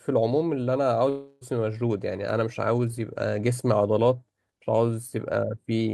في العموم اللي أنا عاوز جسمي مشدود يعني أنا مش عاوز يبقى جسمي عضلات مش عاوز يبقى